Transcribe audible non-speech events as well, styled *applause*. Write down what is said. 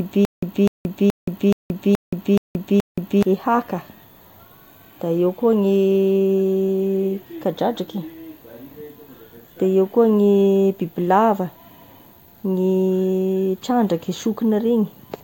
biby ny haka da eo koa, gny *hesitation* kadradraky, de eo koa gny *hesitation* bibilava, gny *hesitation* trandraky, sokina reigny